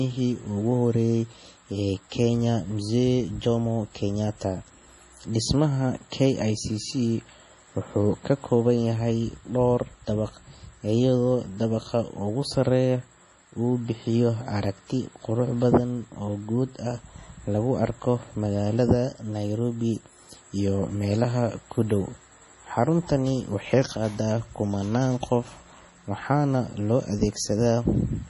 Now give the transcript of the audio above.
ugu horreeyay ee Kenya, Mzee Jomo Kenyatta. Dhismaha KICC wuxuu ka kooban yahay dhowr dabaq, iyadoo dabaqa ugu sarreeya uu bixiyo aragti qurux badan oo guud oo laga arko magaalada Nairobi iyo meelaha ku dhow. Xaruntani waxay qaadaa kumannaan qof waxaana loo adeegsadaa